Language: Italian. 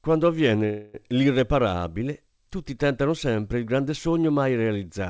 Quando avviene l'irreparabile, tutti tentano sempre il grande sogno mai realizzato